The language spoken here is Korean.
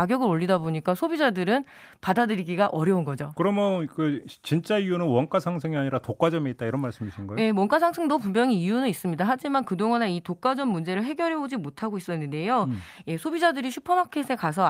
가격을 올리다 보니까 소비자들은 받아들이기가 어려운 거죠. 그러면 그 진짜 이유는 원가 상승이 아니라 독과점이 있다 이런 말씀이신 거예요? 네, 원가 상승도 분명히 이유는 있습니다. 그습니다 하지만 그동안에 이 독과점 문제를 해결해 오지 못하고 있었는데요. 음. 예, 소비자들이 슈퍼마켓에 가서